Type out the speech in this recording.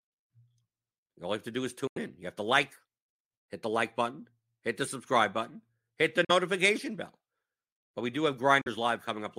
All you have to do is tune in. You have to like, hit the like button, hit the subscribe button, hit the notification bell. But we do have Grinders Live coming up